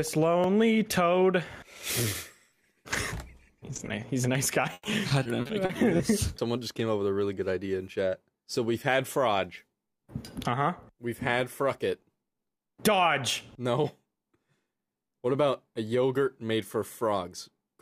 lonely toad. he's, a, nice, he's a nice guy. I don't know if I can. Do this. Someone just came up with a really good idea in chat. So we've had Frog. Uh huh. We've had Frucket. Dodge. No. What about a yogurt made for frogs